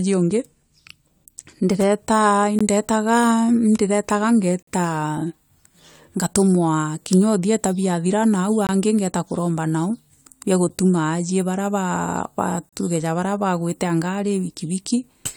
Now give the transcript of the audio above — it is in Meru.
mwasie wingi. Ndiretaa indetagaa ngaitaa ngatûmwa kinyûo thieta biathira naû angi ngeta kûromba noo biagûrûma asie bara rûge ja bara bagwire ngari bikiki